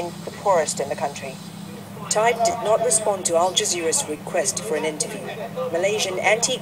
the poorest in the country. Taib did not respond to Al Jazeera's request for an interview. Malaysian anti-graft